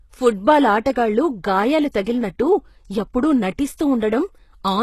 football ఆటగాళ్లు గాయాలు తగిలినట్టు ఎప్పుడూ నటిస్తూ ఉండడం